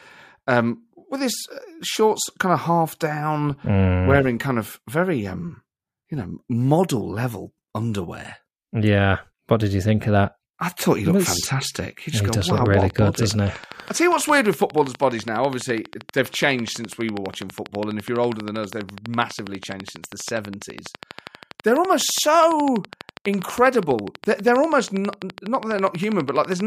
Um, with his uh, shorts kind of half down, mm. wearing kind of very um, you know, model level underwear. Yeah. What did you think of that? I thought he looked it's, fantastic. He just yeah, go, does wow, look really good, body. doesn't he? I tell you what's weird with footballers' bodies now. Obviously, they've changed since we were watching football, and if you're older than us, they've massively changed since the seventies. They're almost so incredible. They're, they're almost not, not, that they're not human, but like there's